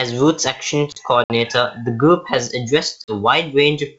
as RootsAction's coordinator, the group has addressed wide range of